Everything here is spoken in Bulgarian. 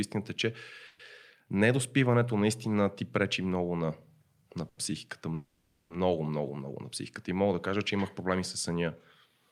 Истината е, че недоспиването наистина ти пречи много на, на психиката. Много, много, много на психиката. И мога да кажа, че имах проблеми с съня